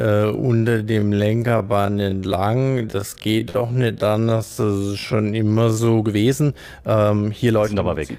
äh, unter dem Lenkerband entlang. Das geht auch nicht anders, das ist schon immer so gewesen. Ähm, hier läuft. sind aber weg.